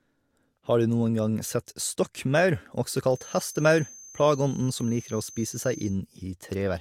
Har du noen gang sett stokkmaur, også kalt hestemaur, plageånden som liker å spise seg inn i treverket?